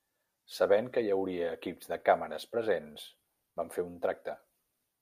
Sabent que hi hauria equips de càmeres presents, van fer un tracte.